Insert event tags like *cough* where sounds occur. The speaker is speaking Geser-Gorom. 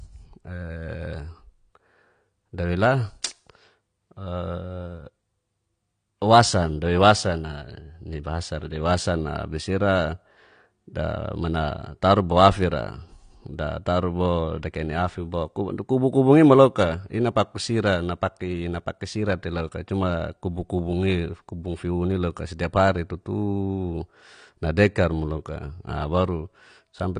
*hesitation* dawila *noise* oasan dawiwasan'a nibahasaea diwasan'a abis ira da mana taru bua'fira da' taru bo *unintelligible* ina paku sira napaki- napakai sira tei loka cuma kubu-kubungif kubungfiuni loka setiap hari tutu nadekar mo loka *hesitation* baru sampe